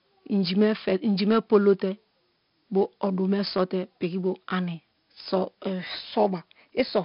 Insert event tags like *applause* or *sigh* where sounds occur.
bo odume sote piki bo ani so *hesitation* soba i so